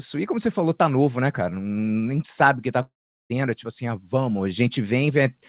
isso. E como você falou, tá novo, né, cara? Nem sabe o que tá acontecendo. É tipo assim, ah, vamos. A gente vem, vem,